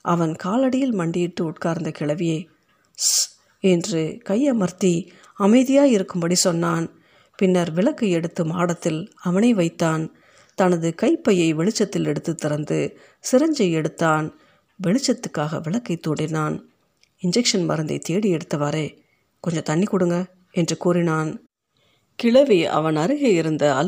அவன் காலடியில் மண்டியிட்டு உட்கார்ந்த கிழவியே ஸ் என்று கையமர்த்தி அமைதியாக இருக்கும்படி சொன்னான் பின்னர் விளக்கு எடுத்து மாடத்தில் அவனை வைத்தான் தனது கைப்பையை வெளிச்சத்தில் எடுத்து திறந்து சிரஞ்சை எடுத்தான் வெளிச்சத்துக்காக விளக்கை தூண்டினான் இன்ஜெக்ஷன் மருந்தை தேடி எடுத்தவாறே கொஞ்சம் தண்ணி கொடுங்க என்று கூறினான் கிழவி அவன் அருகே இருந்த